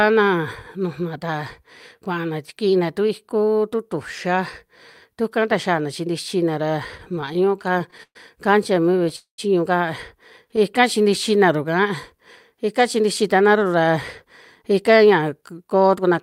xiina nujuna ta kuana chi kiina tu ikuu tu tuxa, tuka ta xiaana chintichina ra mañu ca- cancha mi ve'e chiñu'ka ika chintichina ru'ka, ika chintichi tana ru raa, ika ya k- koo tukuna